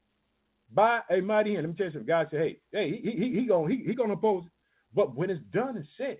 by a mighty hand. Let me tell you something. God said, hey, hey, he, he, he gonna he, he gonna oppose it. But when it's done and said,